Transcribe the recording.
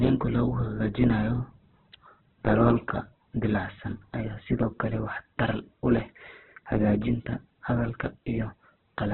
Qaliinka lagu hagaajinayo daloolka dillaacsan ayaa sidoo kale waxtar u leh hagaajinta hadalka iyo